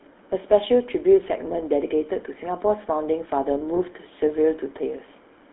A special tribute segment dedicated to Singapore's founding father moved several to tears